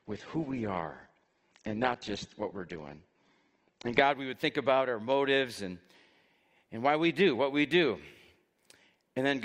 with who we are and not just what we're doing. And God, we would think about our motives and, and why we do what we do. And then,